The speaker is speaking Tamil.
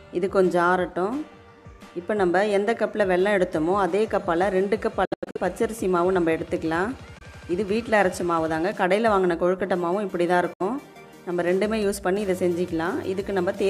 இது கொஞ்சம் ஆறட்டும் இப்போ நம்ம எந்த கப்பில் வெள்ளம் எடுத்தோமோ அதே கப்பால் ரெண்டு கப் அளவுக்கு பச்சரிசி மாவும் நம்ம எடுத்துக்கலாம் இது வீட்டில் அரைச்ச மாவு தாங்க கடையில் வாங்கின கொழுக்கட்டை மாவும் இப்படி தான் இருக்கும் நம்ம ரெண்டுமே யூஸ் பண்ணி இதை செஞ்சுக்கலாம் இதுக்கு நம்ம